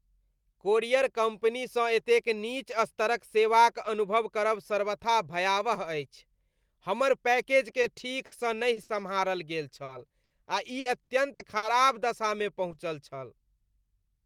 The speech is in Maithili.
कोरियर कम्पनीसँ एतेक नीच स्तरक सेवाक अनुभव करब सर्वथा भयावह अछि। हमर पैकेजकेँ ठीकसँ नहि सम्हारल गेल छल आ ई अत्यन्त खराब दशामे पहुँचल छल।